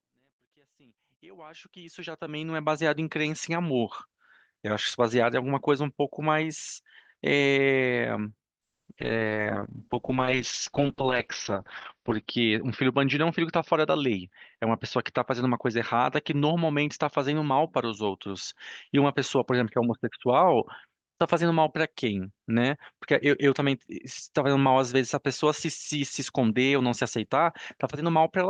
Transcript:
né? Porque assim, eu acho que isso já também não é baseado em crença em amor. Eu acho isso baseado em alguma coisa um pouco mais eh, um pouco mais complexa, porque um filho bandido é um filho que está fora da lei, é uma pessoa que está fazendo uma coisa errada que normalmente está fazendo mal para os outros. E uma pessoa, por exemplo, que é homossexual, tá fazendo mal pra quem, né? Porque eu, eu também se tá fazendo mal às vezes, se a pessoa se, se, se esconder ou não se aceitar, tá fazendo mal pra ela